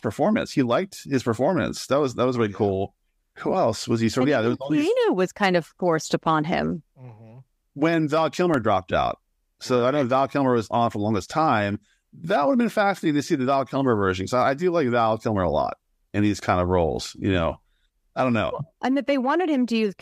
performance. He liked his performance. That was that was really cool who else was he sort of? Yeah, there was these... was kind of forced upon him mm-hmm. when Val Kilmer dropped out. So I know Val Kilmer was on for the longest time. That would have been fascinating to see the Val Kilmer version. So I do like Val Kilmer a lot in these kind of roles. You know, I don't know. And that they wanted him to use